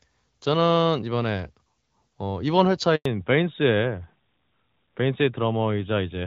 저는 이번에 어, 이번 회차인 베인스의 베인스의 드러머이자 이제